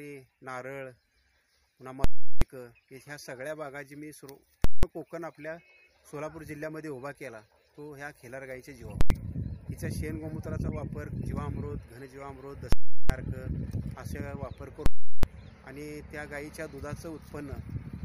नारळ पुन्हा मसाला पिकं ह्या सगळ्या बागाची मी सुरू कोकण आपल्या सोलापूर जिल्ह्यामध्ये उभा केला तो ह्या खेलार गाईच्या जीवावर तिच्या शेण गोमूत्राचा वापर जीवामृत घनजीवामृत अर्क असे वापर करून आणि त्या गाईच्या दुधाचं उत्पन्न